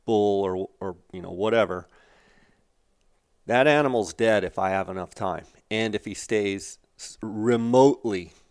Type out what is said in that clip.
bull or or you know whatever, that animal's dead if I have enough time and if he stays remotely